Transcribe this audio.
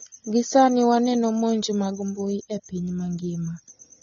Gi sani waneno monj mag mbuyi e piny mangima.